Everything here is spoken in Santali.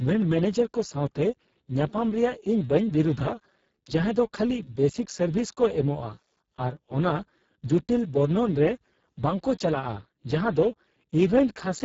ᱤᱵᱷᱮᱱᱴ ᱢᱟᱱᱮᱡᱟᱨ ᱠᱚ ᱥᱟᱶᱛᱮ ᱧᱟᱯᱟᱢ ᱨᱮᱭᱟᱜ ᱤᱧ ᱵᱤᱨᱩᱫᱷᱟ ᱡᱟᱦᱟᱸᱭ ᱫᱚ ᱠᱷᱟᱹᱞᱤ ᱵᱮᱥᱤᱠ ᱥᱟᱨᱵᱷᱤᱥ ᱠᱚ ᱮᱢᱚᱜᱼᱟ ᱟᱨ ᱚᱱᱟ ᱡᱩᱴᱤᱞ ᱵᱚᱨᱱᱚᱱ ᱨᱮ ᱵᱟᱝᱠᱚ ᱪᱟᱞᱟᱜᱼᱟ ᱡᱟᱦᱟᱸᱫᱚ ᱤᱵᱷᱮᱱᱴ ᱠᱷᱟᱥᱮ